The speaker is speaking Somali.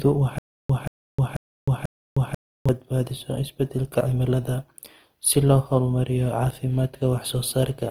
waxay badbaadiso isbedelka cimilada si loo horumariyo caafimaadka iyo wax soo saarka.